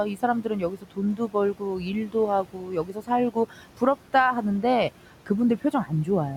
이 사람들은 여기서 돈도 벌고, 일도 하고, 여기서 살고, 부럽다 하는데, 그분들 표정 안 좋아요.